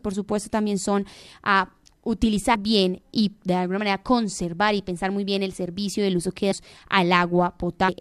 por supuesto también son a utilizar bien y de alguna manera conservar y pensar muy bien el servicio y el uso que damos al agua potable